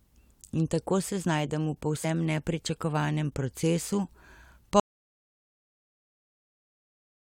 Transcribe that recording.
In tako se znajdem v povsem nepričakovanem procesu,